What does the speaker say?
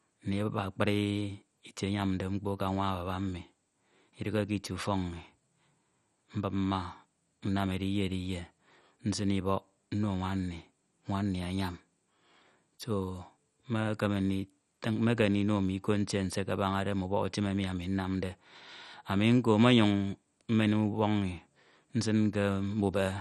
ndibup akpri itie enyamde mkpo ke anwa baba mi idighe k'itie ufok nni, mbup mma ediyie ediyie nsin ibọk nno nwam nni, nwan nni anyam do mmekeme ndino mme iko ntiense abañade mme ubọk utim emi ami nnamde. Ami nko mmọ nyañ mmen ubọk nni nsin ke mbubehe